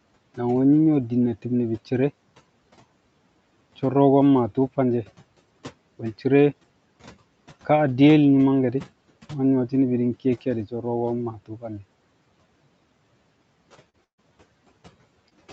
nang wu̱ nyi̱ nyu̱wo̱ din ne ti̱b ni̱bi̱ cere, so̱ du̱ro̱ ko̱ mmaa tṵṵ fanshe̱ di̱, wẹl cire ka a diyel nyi̱ mangkẹ di̱, mu̱ yang nyu̱wo̱shi̱ ni̱bi̱ ke ke̱e̱di̱ so̱ du̱ro̱ ko̱ mmaa tṵṵ fanshe̱.